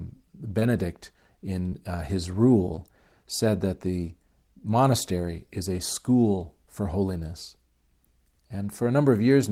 Benedict in uh, his rule said that the monastery is a school for holiness. And for a number of years